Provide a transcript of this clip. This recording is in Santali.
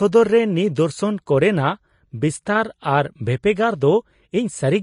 ᱥᱚᱫᱚᱨ ᱨᱮ ᱱᱤᱫᱚᱨᱥᱚᱱ ᱠᱚᱨᱮᱱᱟᱜ ᱵᱤᱥᱛᱟᱹᱨ ᱟᱨ ᱵᱷᱮᱯᱮᱜᱟᱨ ᱫᱚ ᱤᱧ ᱥᱟᱹᱨᱤᱜᱮᱭ